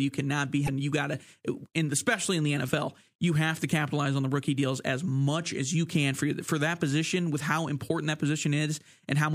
you cannot be having, you got to, and especially in the NFL, you have to capitalize on the rookie deals as much as you can for, for that position with how important that position is and how